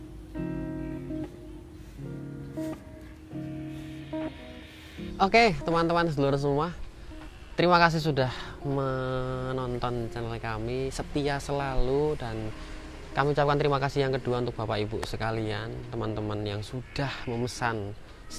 Oke, teman-teman seluruh semua. Terima kasih sudah menonton channel kami, setia selalu dan kami ucapkan terima kasih yang kedua untuk Bapak Ibu sekalian, teman-teman yang sudah memesan